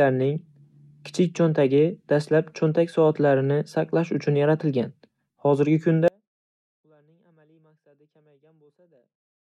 Jinsilarning kichik cho'ntagi dastlab cho'ntak soatlarini saqlash uchun yaratilgan. Hozirgi kunda